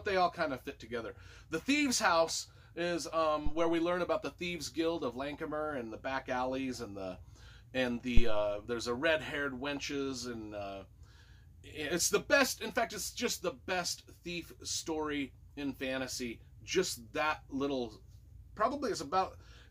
they all kind of fit together. The Thieves House is um, where we learn about the Thieves Guild of Lankhmar and the back alleys and the and the uh, there's a red-haired wenches and uh, it's the best. In fact, it's just the best thief story in fantasy. Just that little, probably it's about it's